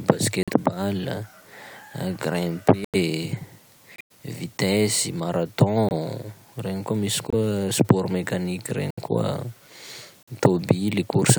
basket ball a, grimper e, vitesse i, marathon, regny koa- misy koa sport mécanique regny koa: tômbily, course